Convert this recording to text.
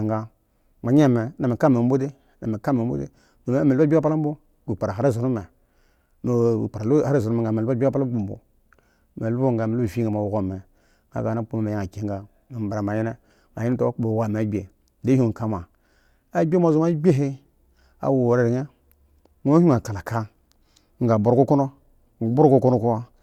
papla bmo. kpe kpera hra esson mu lub agbi papla bmoaya kahana kpo whmo ar yang a kye ga mi mbra man yen ta mo kpo whko mi agbi sin huika ma din ri awo ma azo mi agbi he to awo raren nwo hui a kala ka nwo brow kokono nwo buro kokono ko